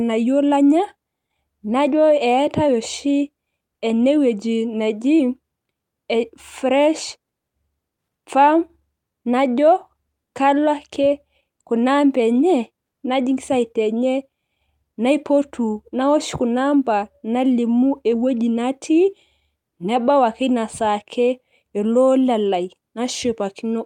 orng'anayio lanya. najo eetae ooshi ene wueji neji fresh farm najo kalo ake, kuna ampa enye, najing site enye, naipotu naosh kuna ampa nalimu ewueji natii, nebau ake ina saa ake ele ola lai, nashipakino ina